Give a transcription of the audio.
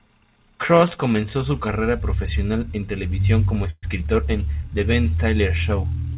Cross comenzó su carrera profesional en televisión como escritor en "The Ben Stiller Show".